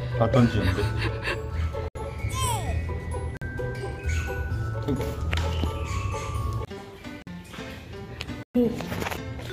어, 던지는데. 오.